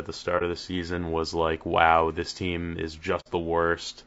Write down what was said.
the start of the season was like, "Wow, this team is just the worst."